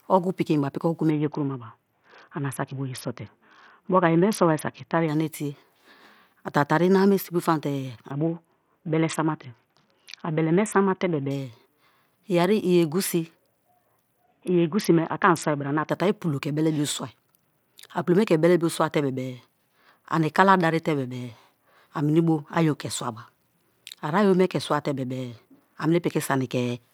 piki ogu me ye kromaba ane asaki boye sote, moku ayeme sowa saki tari ye ane tie a tatari nama me steam famate-e a bo bele sama a beleme samate bebe-e yeri i egusi, i egusime a ke ani soi bra a tatari pulo ke bele bio swa a pulome ke belebo swate-e ani kala darite bebe a meni bo ayo ke swaba, a ayo me ke swate bebe ameni piki sani ke